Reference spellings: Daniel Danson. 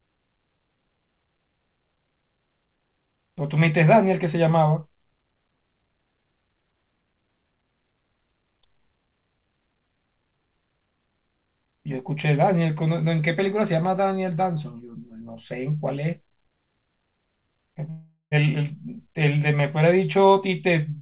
O tú me dijiste Daniel que se llamaba. Yo escuché Daniel, cono- no, ¿en qué película se llama Daniel Danson? Yo no no sé en cuál es, eh, el, el- el de me fuera dicho Tite,